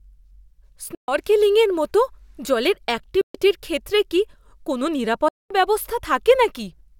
স্নরকেলিংয়ের মতো জলের অ্যাক্টিভিটির ক্ষেত্রে কি কোনও নিরাপত্তা ব্যবস্থা থাকে নাকি!